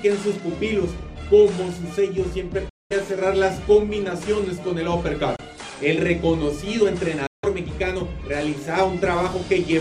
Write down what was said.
en sus pupilos, como su sello siempre pedía cerrar las combinaciones con el uppercut. El reconocido entrenador mexicano realizaba un trabajo que